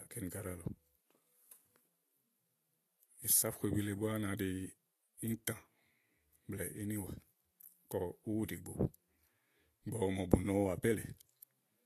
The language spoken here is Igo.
kíni ká ɖíàlɔ. ìsáfuebí le búá na ɖi íìntà blɛ̀ɛ ínìwà kɔ úwù ɖìigbo kɔ mò bù no àpé lèe,